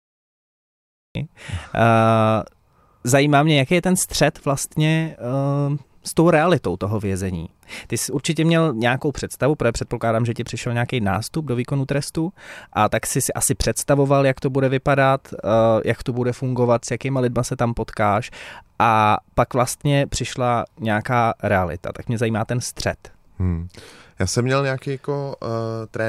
Hm. Zajímá mě, jaký je ten střed vlastně s tou realitou toho vězení. Ty jsi určitě měl nějakou představu, protože předpokládám, že ti přišel nějaký nástup do výkonu trestu a tak jsi si asi představoval, jak to bude vypadat, eh, jak to bude fungovat, s jakýma lidma se tam potkáš a pak vlastně přišla nějaká realita. Tak mě zajímá ten střed. Hmm. Já jsem měl nějaký jako uh,